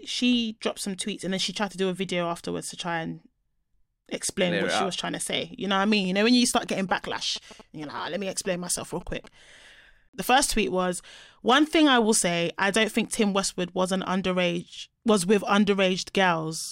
she dropped some tweets and then she tried to do a video afterwards to try and explain what she was trying to say. You know what I mean? You know when you start getting backlash, you're like, oh, let me explain myself real quick. The first tweet was, "One thing I will say, I don't think Tim Westwood was an underage was with underage girls."